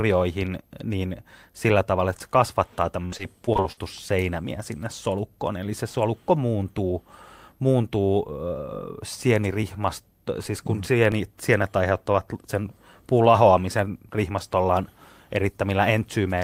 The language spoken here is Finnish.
vaurioihin niin sillä tavalla, että se kasvattaa tämmöisiä puolustusseinämiä sinne solukkoon. Eli se solukko muuntuu, muuntuu äh, sienirihmasta, siis kun mm. sieni, sienet aiheuttavat sen puun lahoamisen rihmastollaan erittämillä entsyymeillä,